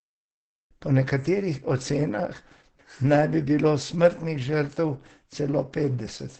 Po nekaterih ocenah naj bi bilo smrtnih žrtev celo petdeset.